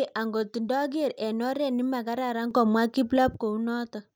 angot ndoker eng oret nimekararan "komwa kiplop kounotok